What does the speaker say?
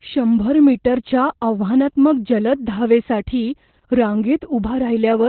शंभर मीटरच्या आव्हानात्मक जलद धावेसाठी रांगेत उभा राहिल्यावर